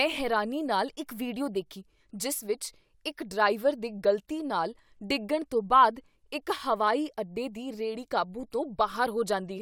ਹੈਰਾਨੀ ਨਾਲ ਇੱਕ ਵੀਡੀਓ ਦੇਖੀ ਜਿਸ ਵਿੱਚ ਇੱਕ ਡਰਾਈਵਰ ਦੇ ਗ਼ਲਤੀ ਨਾਲ ਡਿੱਗਣ ਤੋਂ ਬਾਅਦ ਇੱਕ ਹਵਾਈ ਅੱਡੇ ਦੀ ਰੇੜੀ ਕਾਬੂ ਤੋਂ ਬਾਹਰ ਹੋ ਜਾਂਦੀ